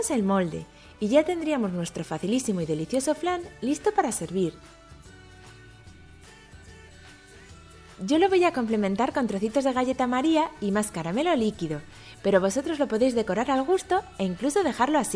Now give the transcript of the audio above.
el molde y ya tendríamos nuestro facilísimo y delicioso flan listo para servir. Yo lo voy a complementar con trocitos de galleta María y más caramelo líquido, pero vosotros lo podéis decorar al gusto e incluso dejarlo así.